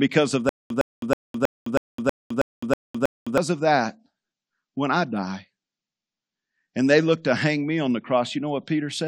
because of because of that, when I die, and they looked to hang me on the cross, you know what Peter